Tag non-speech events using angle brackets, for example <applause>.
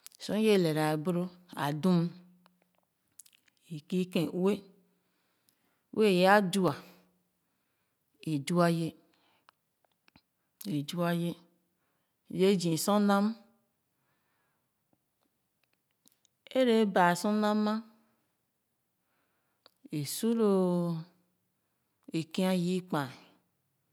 sor ye lééra boro a dum i kii ken ue wɛɛya zua i zua ye izua ye ye zii sor nam ere <hesitation> baa sor nam ma i su lo i kii ye kpa